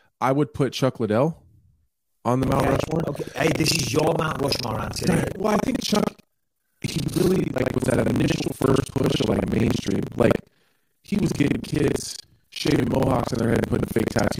I would put Chuck Liddell on the okay. Mount Rushmore. Okay, hey, this is your Mount Rushmore, answer. Right. Well, I think Chuck, he really like was that initial first push of like mainstream. Like he was getting kids shaving mohawks in their head and putting fake tattoos